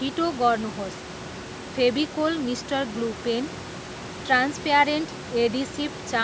छिटो गर्नुहोस्, Fevicol mister glue pen, transparent adhesive